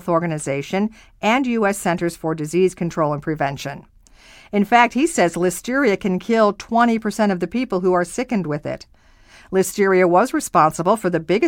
Organization and U.S. Centers for Disease Control and Prevention. In fact, he says listeria can kill 20% of the people who are sickened with it. Listeria was responsible for the biggest